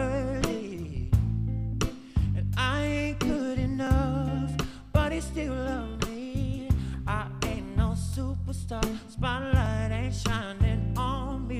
worthy. And I ain't good enough, but he still loves me. I ain't no superstar spotlight.